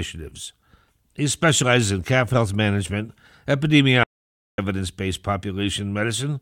initiatives. He specializes in calf health management epidemiology, evidence based population medicine,